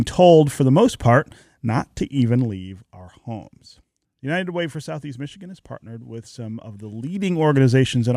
told, for the most part, not to even leave our homes. United Way for Southeast Michigan has partnered with some of the leading organizations in